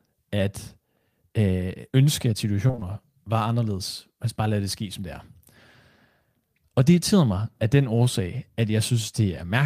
at øh, ønske, at situationer var anderledes. Man skal bare lade det ske, som det er. Og det irriterede mig af den årsag, at jeg synes, det er